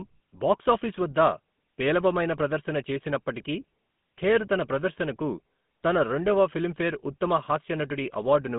box office వద్ద పేలవమైన ప్రదర్శన చేసినప్పటికీ, ఖేర్ తన ప్రదర్శనకు తన రెండవ ఫిలింఫేర్ ఉత్తమ హాస్య నటుడి అవార్డును